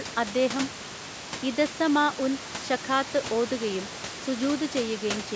അദ്ദേഹം ഇദസ്സമാഉൻ ശഖാത്തു ഓതുകയും സുജൂദ് ചെയ്യുകയും